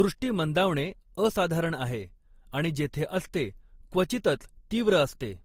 दृष्टी मंदावणे असाधारण आहे आणि जेथे असते, क्वचितच तीव्र असते.